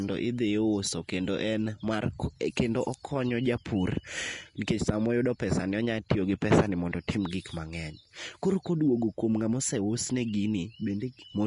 idhi iuso kendo en mar kony kendo okonyo japur nikech samoyudo pesani onya tiyo gi pesani mondo otim gik mang'eny. Koro koduogo kuom ng'amose usne gini, bende mor